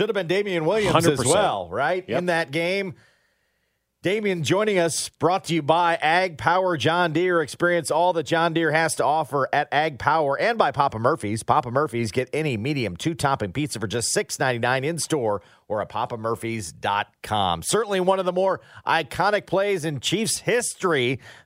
have been Damien Williams 100%. as well, right? Yep. In that game. Damien joining us, brought to you by Ag Power John Deere. Experience all that John Deere has to offer at Ag Power and by Papa Murphy's. Papa Murphy's get any medium two topping pizza for just $6.99 in store or at papamurphys.com. Certainly one of the more iconic plays in Chiefs history.